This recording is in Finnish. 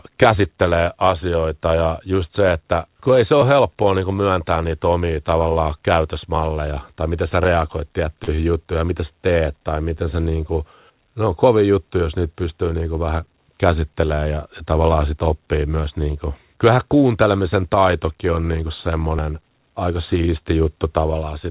käsittelee asioita ja just se, että kun ei se ole helppoa niin kuin myöntää niitä omia tavallaan käytösmalleja tai miten sä reagoit tiettyihin juttuihin ja mitä sä teet tai miten sä niin kuin, ne on kovin juttu, jos niitä pystyy niin kuin vähän käsittelemään ja, ja tavallaan sitten oppii myös niin kuin. Kyllähän kuuntelemisen taitokin on niin kuin semmoinen aika siisti juttu tavallaan sitten